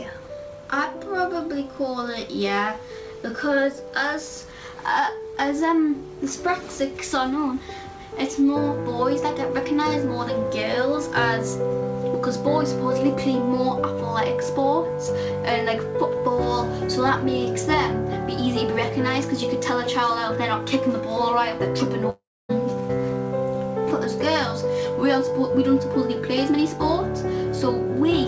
I'd probably call it yeah, because as uh, as um dyspraxics are known, it's more boys that get recognised more than girls as because boys supposedly play more athletic sports and like football so that makes them be easy to be recognised because you could tell a child out if they're not kicking the ball right if they're tripping over tons. But as girls we don't, suppo we don't supposedly play as many sports so we